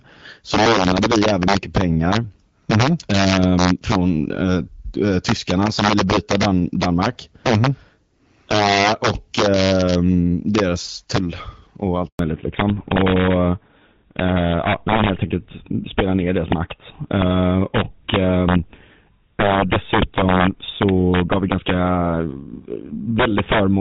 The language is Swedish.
så lånade vi även mycket pengar mm. från tyskarna som ville bryta Dan Danmark. Mm. Eh, och eh, deras tull och allt möjligt liksom. Och eh, ja, nej, men helt enkelt spela ner deras makt. Eh, och ehm, dessutom så gav vi ganska väldigt